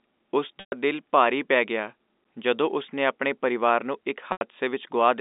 ਉਸ ਦਿਲ ਭਾਰੀ ਪੈ ਗਿਆ ਜਦੋਂ ਉਸ ਨੇ ਆਪਣੇ ਪਰਿਵਾਰ ਨੂੰ ਇਕ ਹਾਦਸੇ ਵਿਚ ਗੁਆ